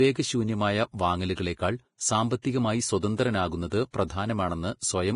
വിവേകശൂന്യമായ വാങ്ങലുകളെക്കാൾ സാമ്പത്തികമായി സ്വതന്ത്രനാകുന്നത് പ്രധാനമാണെന്ന് സ്വയം